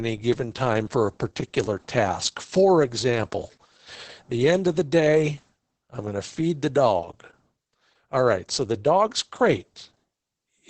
any given time for a particular task. For example, the end of the day, I'm going to feed the dog. All right, so the dog's crate